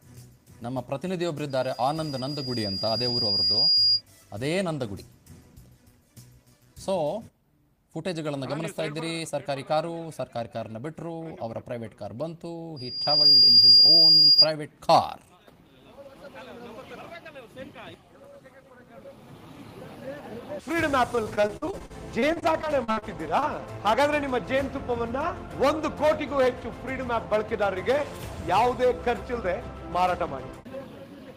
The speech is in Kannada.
ನಮ್ಮ ಪ್ರತಿನಿಧಿಯೊಬ್ಬರಿದ್ದಾರೆ ಆನಂದ ನಂದಗುಡಿ ಅಂತ ಅದೇ ಊರು ಅವ್ರದ್ದು ಅದೇ ನಂದಗುಡಿ ಸೊ ಫುಟೇಜ್ಗಳನ್ನು ಗಮನಿಸ್ತಾ ಇದ್ದೀರಿ ಸರ್ಕಾರಿ ಕಾರು ಸರ್ಕಾರಿ ಕಾರನ್ನ ಬಿಟ್ಟರು ಅವರ ಪ್ರೈವೇಟ್ ಕಾರ್ ಬಂತು he travelled in his own private car freedom of ಅಲ್ಲಿ ಕಲ್ತು ಜೇನ್ ಸಾಕಣೆ ಮಾಡ್ತಿದ್ದೀರಾ ಹಾಗಾದ್ರೆ ನಿಮ್ಮ ಜೇನ್ ತುಪ್ಪವನ್ನ ಒಂದು ಕೋಟಿಗೂ ಹೆಚ್ಚು ಫ್ರೀಡಮ್ ಆಪ್ ಬಳಕೆದಾರರಿಗೆ ಯಾವುದೇ ಖರ್ಚಿಲ್ಲದೆ ಮಾರಾಟ ಮಾಡಿ